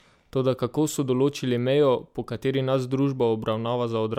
Toda kako so določili mejo, po kateri nas družba obravnava za